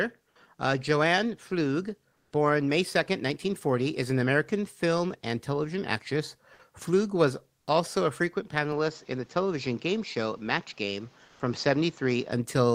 Uh, Jo Ann Pflug, born May 2nd, 1940, is an American film and television actress. Pflug was also a frequent panelist in the television game show Match Game from 73 until